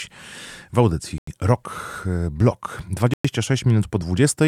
w audycji Rock Block. 26 minut po 20.